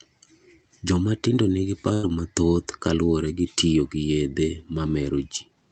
Joma tindo nigi paro mathoth kaluwore gi tiyo gi yedhe mamero ji.